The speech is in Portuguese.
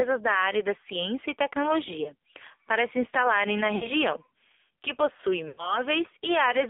da área da ciência e tecnologia para se instalarem na região, que possui imóveis e áreas